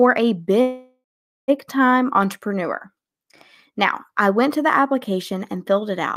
for a big time entrepreneur. Now, I went to the application and filled it out,